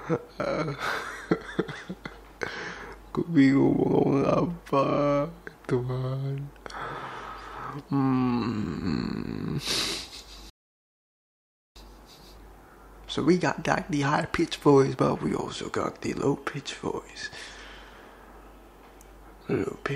aku bingung mau ngomong apa Tuhan hmm. so we got that the high pitch voice but we also got the low pitch voice low